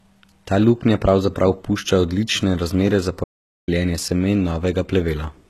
Ta luknja pravzaprav pušča odlične razmere za kaljenje semen novega plevela.